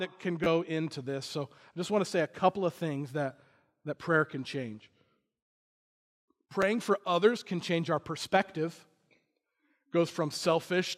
that can go into this, so I just want to say a couple of things that, that prayer can change. Praying for others can change our perspective, goes from selfish